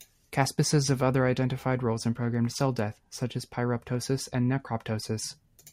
Caspases have other identified roles in programmed cell death such as pyroptosis and necroptosis.